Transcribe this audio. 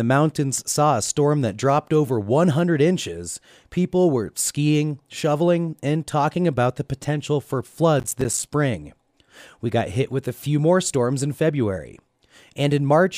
mountains saw a storm that dropped over 100 inches, people were skiing, shoveling, and talking about the potential for floods this spring. We got hit with a few more storms in February. And in March,